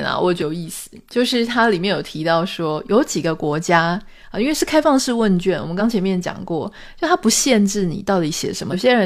啊，我觉得特别有有意思，就是它里面有提到说，有几个国家啊，因为是开放式问卷，我们刚刚前面讲过，就它不限制你到底写什么答案上去啊。有些人